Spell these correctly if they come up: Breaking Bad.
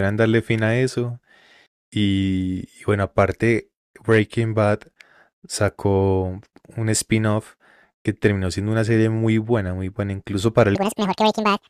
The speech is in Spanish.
darle fin a eso. Y, y bueno, aparte, Breaking Bad sacó un spin-off que terminó siendo una serie muy buena, muy buena, incluso para algunos mejor que Breaking Bad.